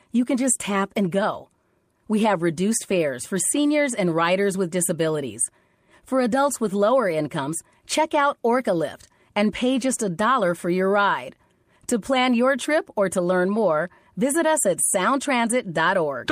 you can just tap and go. We have reduced fares for seniors and riders with disabilities. For adults with lower incomes, check out Orca Lift and pay just a dollar for your ride. To plan your trip or to learn more, visit us at soundtransit.org.